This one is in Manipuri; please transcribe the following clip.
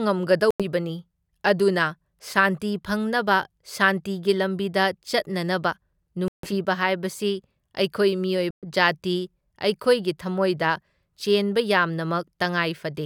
ꯉꯝꯒꯗꯧꯔꯤꯕꯅꯤ, ꯑꯗꯨꯅ ꯁꯥꯟꯇꯤ ꯐꯪꯅꯕ ꯁꯥꯟꯇꯤꯒꯤ ꯂꯝꯕꯤꯗ ꯆꯠꯅꯅꯕ ꯅꯨꯡꯁꯤꯕ ꯍꯥꯏꯕꯁꯤ ꯑꯩꯈꯣꯏ ꯃꯤꯑꯣꯏꯕ ꯖꯥꯇꯤ ꯑꯩꯈꯣꯏꯒꯤ ꯊꯝꯃꯣꯏꯗ ꯆꯦꯟꯕ ꯌꯥꯝꯅꯃꯛ ꯇꯪꯉꯥꯏ ꯐꯗꯦ꯫